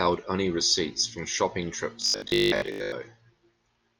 held only receipts from shopping trips a decade ago.